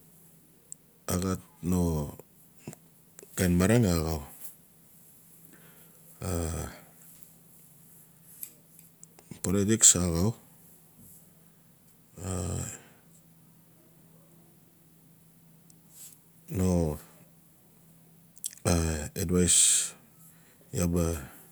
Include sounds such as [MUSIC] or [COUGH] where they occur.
gat no kind marang axau. [HESITATION] Polohes a axau [HESITATION] no [HESITATION] advais iaa ba